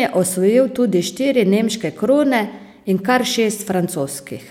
je osvojil tudi štiri nemške krone in kar šest francoskih.